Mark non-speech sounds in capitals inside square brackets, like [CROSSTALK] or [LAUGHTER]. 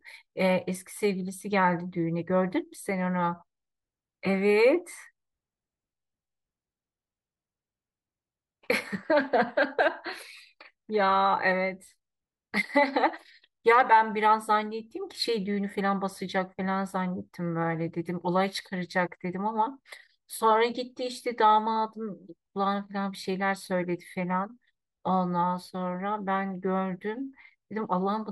e, eski sevgilisi geldi düğüne. Gördün mü sen onu? Evet. [LAUGHS] Ya evet. [LAUGHS] Ya ben biraz zannettim ki şey düğünü falan basacak falan zannettim böyle dedim. Olay çıkaracak dedim ama sonra gitti işte damadın kulağına falan bir şeyler söyledi falan. Ondan sonra ben gördüm. Dedim Allah'ım